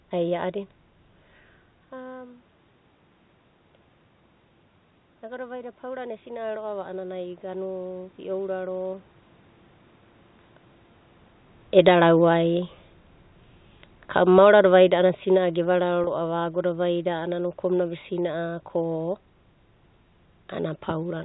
ai a'adina. agoda vaida paurana esina'a ro'ava a'ananai iouraro eda rawai, kau maorada vaida a'ana sina'a ge vararo ro'ava. Agoda vaida a'ana ukomna vesina'a ko a'ana paurana,